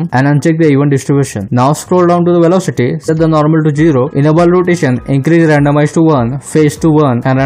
and uncheck the even distribution. Now scroll down to the velocity, set the normal to 0, enable rotation, increase randomize to 1, phase to 1 and